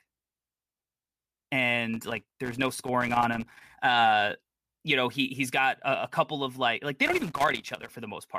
and like there's no scoring on him. Uh, you know, he he's got a, a, couple of like like they don't even guard each other for the most part.